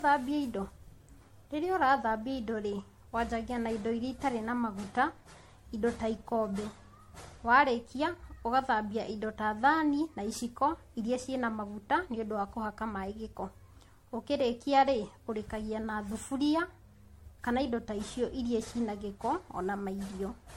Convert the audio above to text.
gũthambia indo? Rĩrĩa ũrathambia indo rĩ, wanjagia na indo iria itarĩ na maguta, indo ta ikombe. Warĩkia, ũgathambia indo ta thani, na iciko, iria ciĩ na maguta nĩũndũ wa kũhaka maĩ gĩko. Ũkĩrĩa-rĩ, ũrĩkagia na thuburia, kana indo ta icio iria ci na giko, ona mairio